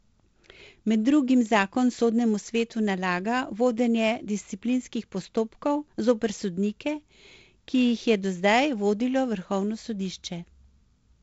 Med drugim zakon sodnemu svetu nalaga vodenje disciplinskih postopkov zoper sodnike, ki jih je do zdaj vodilo vrhovno sodišče.